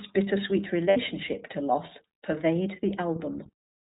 bittersweet relationship to loss pervade the album.